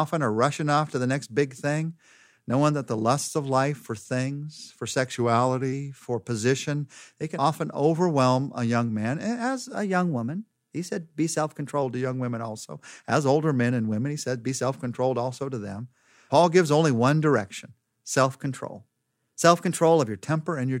often are rushing off to the next big thing, knowing that the lusts of life for things, for sexuality, for position, they can often overwhelm a young man as a young woman. He said, be self controlled to young women also. As older men and women, he said, be self controlled also to them. Paul gives only one direction self control self control of your temper and your